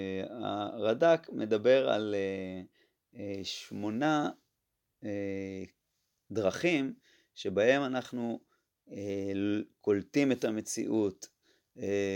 הרד"ק מדבר על אה, אה, שמונה דרכים שבהם אנחנו קולטים את המציאות,